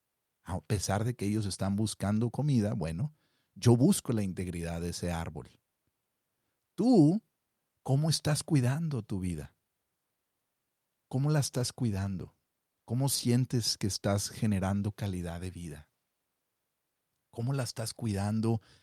A pesar de que ellos están buscando comida, bueno, yo busco la integridad de ese árbol. Tú, ¿cómo estás cuidando tu vida? ¿Cómo la estás cuidando? ¿Cómo sientes que estás generando calidad de vida? ¿Cómo la estás cuidando